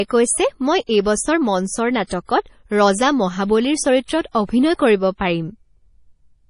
কৈছে মই এইবছৰ মঞ্চৰ নাটকত ৰজা মহাবলীৰ চৰিত্ৰত অভিনয় কৰিব পাৰিম।